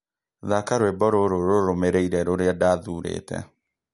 Thaka rwĩmbo rũrũ rũrũmĩrĩire ũrĩa ndathuurĩte